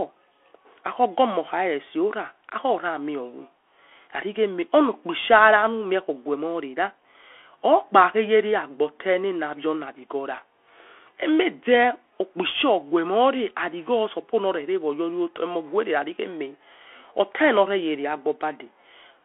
akhoghomo okharere seorak oramio marikhe meh onokpisa ra numikhoguemore ra okpakereregbotenengwiano enirighora emeze okpise, oguemore arigho supose novenoweyorotoemono suere rarieme otenoreyere we gbo bade